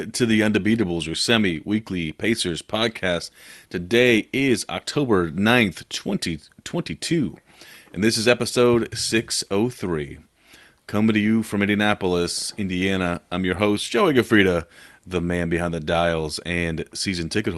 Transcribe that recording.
to the Undebeatables, your semi weekly Pacers podcast. Today is October 9th, 2022, and this is episode 603. Coming to you from Indianapolis, Indiana, I'm your host, Joey Gafrida, the man behind the dials and season ticket